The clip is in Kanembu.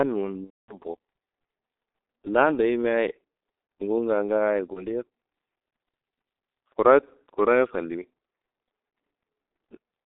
wunu bo. Lan do yimiaye nguwunga ngaaye golea kuro kuroye fandimi,